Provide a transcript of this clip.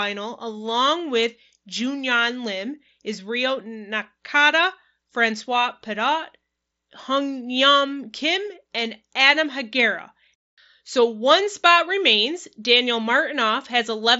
final along with Junyan Lim is Rio Nakata Francois Padat, Hyungyeom Kim, and Adam Hagara. So one spot remains. Daniel Martynov has 11